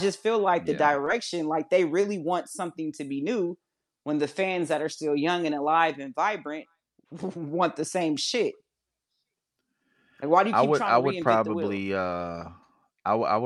just feel like the yeah. direction, like they really want something to be new when the fans that are still young and alive and vibrant want the same shit? Like, why do you keep I would, trying to I would probably, the wheel? Uh, I, w- I would